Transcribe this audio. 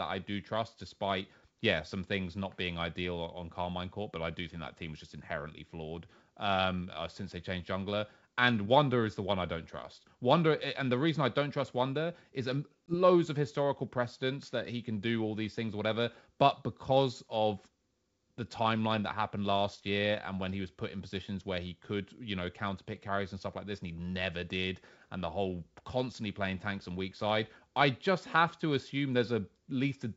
that I do trust, despite yeah, some things not being ideal on Karmine Corp, but I do think that team was just inherently flawed um, uh, since they changed jungler. And Wonder is the one I don't trust. Wonder, and the reason I don't trust Wonder is um, loads of historical precedents that he can do all these things, whatever. But because of the timeline that happened last year and when he was put in positions where he could, you know, counter pick carries and stuff like this, and he never did, and the whole constantly playing tanks and weak side, I just have to assume there's a, at least a